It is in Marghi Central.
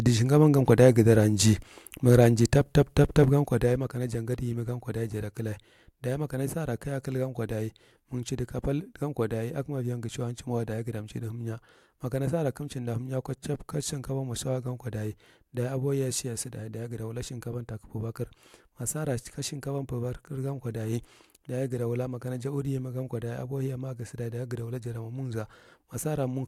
jidi shinkabo gan ko daye ofata jiye, ma gala alye tab, tab, tab, gan ko daye ma ja gadi temi iyan ko daye ja ta kle, daye ma kana sara ka ja kle gan ko daye ma ga chidi ka pal gan ko daye a kumavigan ga chuwa chuhuwa dage gata chi hinya ma ka no sara ka ga chida himya chit ka shinkabo gan mo shawa ko daye aboheya shaya sudda ga ta wula shinkabo to pur ba kir, ma sara ka shimkabon purba kir gan ko daye ga ta wula makana ja udi yemi gag ko aboheya magu sudda daye jata mo monza ma sara